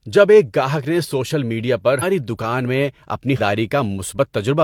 جب ایک گاہک نے سوشل میڈیا پر ہماری دکان میں اپنی خریداری کا مثبت تجربہ